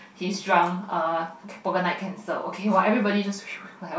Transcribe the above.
he's drunk uh poker night cancelled okay !wah! everybody just like